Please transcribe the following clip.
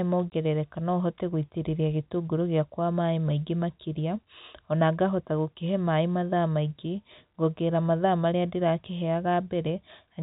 mongerereka nohote gũitĩrĩria gĩtũngũru gĩakwa maĩ maingĩ makĩria, ona ngahota gũkĩhe maĩ mathaa maingĩ ngongerera mathaa marĩa ndĩrakĩhayaga mbere,